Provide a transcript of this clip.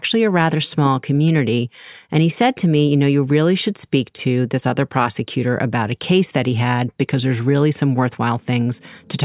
actually a rather small community. And he said to me, You know, you really should speak to this other prosecutor about a case that he had because there's really some worthwhile things to